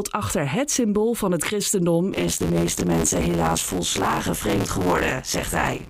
achter het symbool van het christendom is de meeste mensen helaas volslagen vreemd geworden, zegt hij.